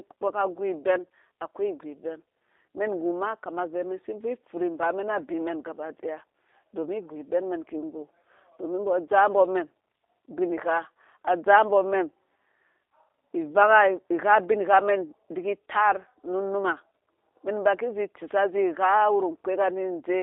umbo aka agu ibɛn akoi igu ibɛn umɛn igu ma kama gɛ umɛn isi bvui ipfuri inbamɛn abimɛn gabadiya domin igu ibɛn umɛn ki igu domin umbɔ adzaa umɛn ivanga igha ubinghamɛn idiki itaar nu unuma umɛn ba ki izi cisa igha awurn unkekani indze